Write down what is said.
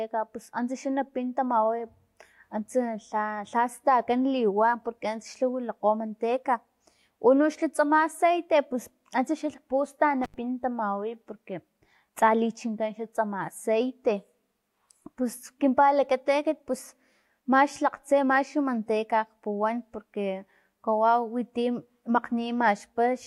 pus antsa xa na pin tamaway antsa lha- lhastakan liwan porque antsa xa wilakgo manteca, unoxla tsama aceite antsa xla pustan pin tamawaya porque tsa lichinkan xa tsama aceite pus kinpalakat ekit pus mas tlakgtse max manteca kpuwan porque kawau minti makgnima xpaxn